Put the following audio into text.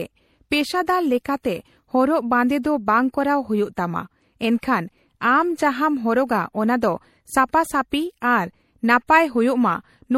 ᱯᱮᱥᱟᱫᱟᱨ ᱞᱮᱠᱟᱛᱮ ᱦᱚᱨᱚᱜ ᱵᱟᱸᱫᱮ ᱫᱚ ᱵᱟᱝ ᱠᱚᱨᱟᱣ ᱦᱳᱭᱳᱜ ᱛᱟᱢᱟ, ᱮᱱᱠᱷᱟᱱ ᱟᱢ ᱡᱟᱦᱟᱸᱢ ᱦᱚᱨᱚᱜᱟ ᱚᱱᱟ ᱫᱚ ᱥᱟᱯᱟ ᱥᱟᱯᱤ ᱟᱨ ᱱᱟᱯᱟᱭ ᱦᱳᱭᱳᱜ ᱢᱟ